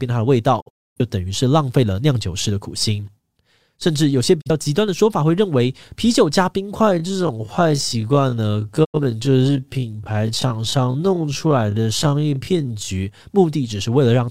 变它的味道，不然就等于是浪费了酿酒师的苦心。甚至有些比较极端的说法会认为，啤酒加冰块这种坏习惯呢，根本就是品牌厂商弄出来的商业骗局，目的只是为了让